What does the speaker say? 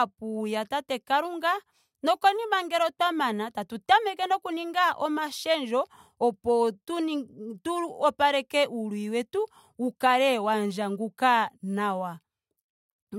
ohapu ya tate kalunga. nokonima ngele otwa mana. ttau tameke oku ninga omashendjo. opo tu opaleke uuluyi wetu wu kale wa ndjanguka nawa.